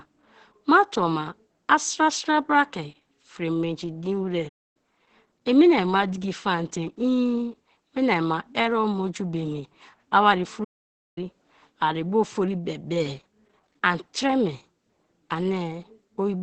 ma tuo ma a sra sra bra ke frimenji din were, en mina-ma diki fan te, ee mina-ma erema oju bio emi, a wari furo aribo ofori bebe an treme anie oyibo